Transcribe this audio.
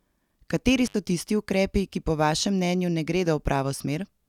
Kateri so tisti ukrepi, ki po vašem mnenju ne gredo v pravo smer?